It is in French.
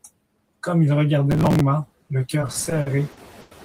Comme il regardait longuement, le cœur serré,